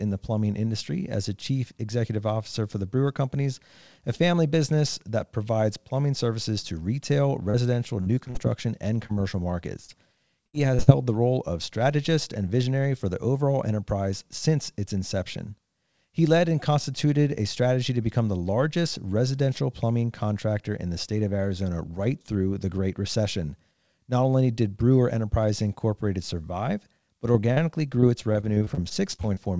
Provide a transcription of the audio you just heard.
in the plumbing industry as a chief executive officer for the Brewer Companies, a family business that provides plumbing services to retail, residential, new construction, and commercial markets. He has held the role of strategist and visionary for the overall enterprise since its inception. He led and constituted a strategy to become the largest residential plumbing contractor in the state of Arizona right through the Great Recession. Not only did Brewer Enterprise Incorporated survive, but organically grew its revenue from 6.4